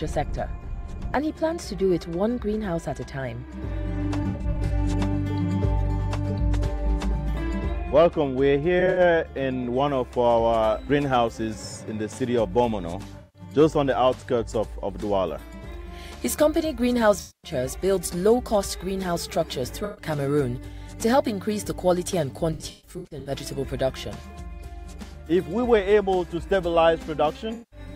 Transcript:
sector and he plans to do it one greenhouse at a time. Welcome, we're here in one of our greenhouses in the city of Bomono, just on the outskirts of, of Douala. His company Greenhouse Ventures builds low-cost greenhouse structures throughout Cameroon to help increase the quality and quantity of fruit and vegetable production. If we were able to stabilize production,